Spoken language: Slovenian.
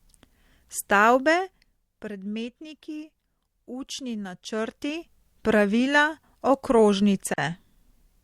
Stavbe, predmetniki, učni načrti, pravila, okrožnice?